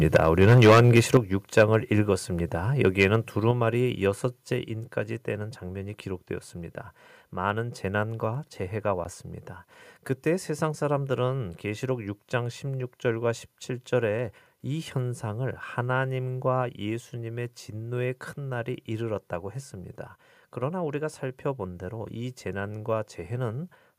있습니다. 우리는 요한계시록 6장을 읽었습니다. 여기에는 두루마리 여섯째 인까지 떼는 장면이 기록되었습니다. 많은 재난과 재해가 왔습니다. 그때 세상 사람들은 계시록 6장 16절과 17절에 이 현상을 하나님과 예수님의 진노의 큰 날이 이르렀다고 했습니다. 그러나 우리가 살펴본 대로 이 재난과 재해는